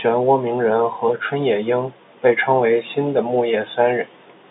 涡鸣人和春野樱被称为新的木叶三忍。